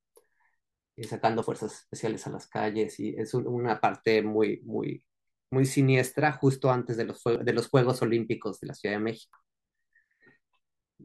y sacando fuerzas especiales a las calles y es un, una parte muy, muy, muy siniestra justo antes de los, de los Juegos Olímpicos de la Ciudad de México.